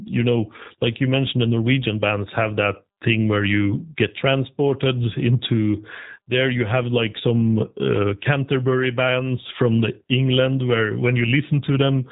you know, like you mentioned, the Norwegian bands have that thing where you get transported into there you have like some uh, canterbury bands from the england where when you listen to them